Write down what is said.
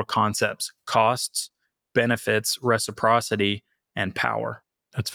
concepts costs, benefits, reciprocity, and power. That's